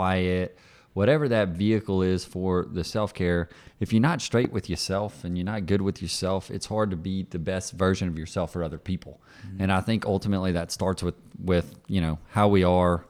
quiet, whatever that vehicle is for the self care, if you're not straight with yourself and you're not good with yourself, it's hard to be the best version of yourself for other people. Mm-hmm. And I think ultimately that starts with with you know how we are